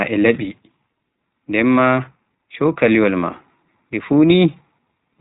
e laɓi ndem ma sholaliwaal ma ɗi fuu ni